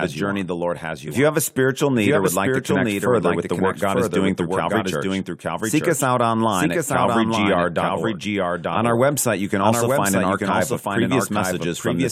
the journey the Lord has you on. If you have a spiritual need or would like to connect further with the work God is doing through Calvary Church, seek us out online at calvarygr.org. On our website, you can also find an archive of previous